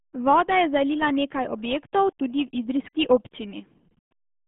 Voda je zalila nekaj objektov tudi v idrijski občini.